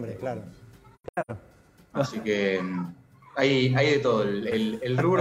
claro. Claro. Así que em, hay, hay de todo, el, rubro